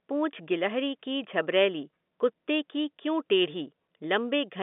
पूँछ गिलहरी की झबरैली, कुत्ते की क्यों टेढ़ी, लम्बे